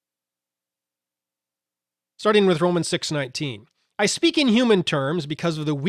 Starting with Romans 6:19. I speak in human terms because of the